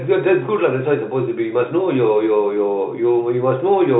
good that's good lah that's what it's supposed to be you must know your your your you must know your